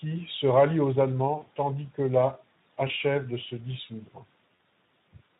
se rallie aux Allemands tandis que la achève de se dissoudre.